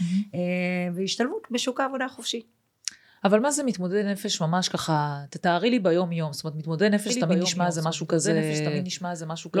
אה, והשתלבות בשוק העבודה החופשי. אבל מה זה מתמודד נפש ממש ככה, תתארי לי ביום יום, זאת אומרת מתמודד נפש תמיד נשמע איזה משהו כזה